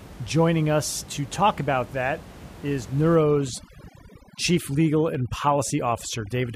Joining us to talk about that is Nuro's Chief Legal and Policy Officer, David